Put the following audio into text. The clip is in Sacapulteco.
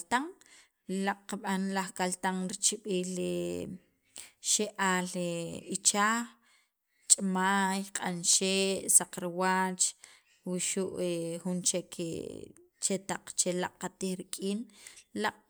laaq' qab'an laj kaltan richib'iil rixe'aal ichaj, ch'imaay, q'anxe', saq riwach wuxu' jun chek chetaq che laaq' qatij rik'in, laaq'